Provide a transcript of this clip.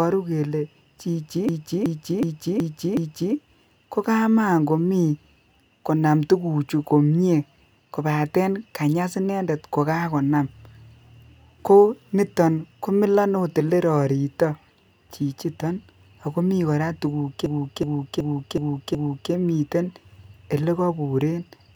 kele chichi ko kamakomii konam tukuchu komie kopaten kanyas inendet kokakonam ko niton komilon ot olerorito chichiton ako mii Koraa tukuk chekoburen